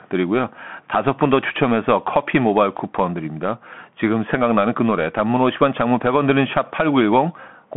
드리고요. 다섯 분 더 추첨해서 커피 모바일 쿠폰 드립니다. 지금 생각나는 그 노래 단문 50원 장문 100원 드는 샵 8910